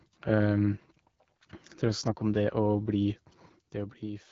Trur jeg skal snakke om det å bli det å bli